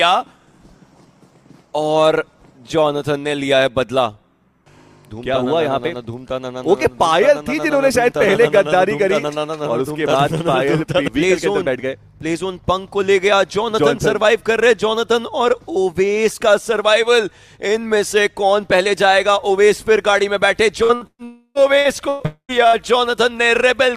दिया और जॉनथन ने लिया है बदला क्या हुआ यहाँ पे धूमता ना ओके पायल थी जिन्होंने शायद पहले गद्दारी करी और उसके बाद पायल बैठ गए प्लेजोन पंक को ले गया जोनाथन सरवाइव कर रहे जोनाथन और ओवेस का सर्वाइवल इनमें से कौन पहले जाएगा ओवेस फिर गाड़ी में बैठे जोनाथन ओवेस को किया जोनाथन ने रेबेल